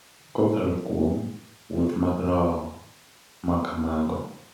Kokalo kuom “wuoth mag roho” ma kamago, .